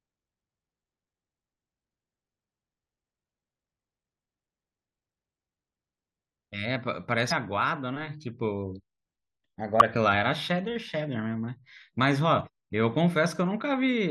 é, pa- parece aguado, né? Tipo, agora que lá era cheddar, cheddar mesmo, né? Mas, ó, eu confesso que eu nunca vi